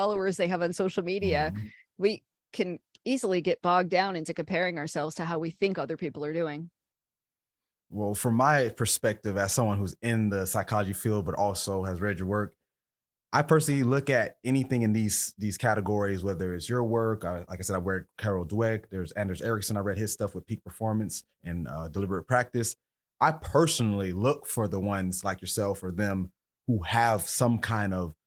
followers they have on social media, mm-hmm. we can easily get bogged down into comparing ourselves to how we think other people are doing. Well, from my perspective, as someone who's in the psychology field, but also has read your work, I personally look at anything in these these categories, whether it's your work. I, uh, like I said, I read Carol Dweck. There's Anders Ericsson. I read his stuff with peak performance and uh, deliberate practice. I personally look for the ones like yourself or them who have some kind of